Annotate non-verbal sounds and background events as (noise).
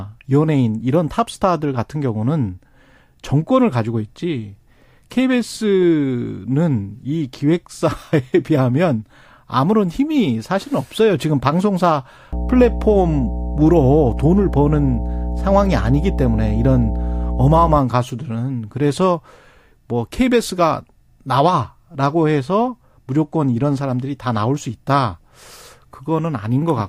연예인 이런 탑스타들 같은 경우는 정권을 가지고 있지 KBS는 이 기획사에 (laughs) 비하면 아무런 힘이 사실은 없어요. 지금 방송사 플랫폼으로 돈을 버는 상황이 아니기 때문에 이런 어마어마한 가수들은 그래서 뭐 KBS가 나와라고 해서 무조건 이런 사람들이 다 나올 수 있다. 그거는 아닌 것 같고.